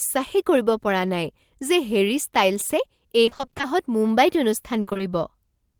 বিশ্বাসেই কৰিব পৰা নাই যে হেৰী ষ্টাইল্ছে এই সপ্তাহত মুম্বাইত অনুষ্ঠান কৰিব।